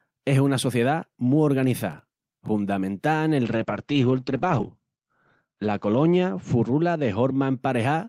es una sociedá mu organiçá hundamentá nel repartiju'l trebaju. La coloña furrula de horma emparejá